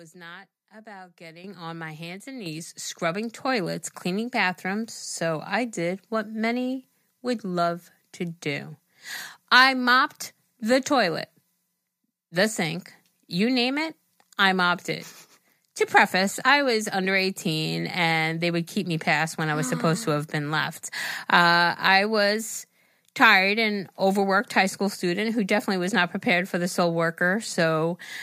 was not about getting on my hands and knees, scrubbing toilets, cleaning bathrooms, so I did what many would love to do. I mopped the toilet, the sink, you name it, I mopped it to preface, I was under 18 and they would keep me past when I was supposed to have been left. Uh, I was tired and overworked high school student who definitely was not prepared for the soul worker. So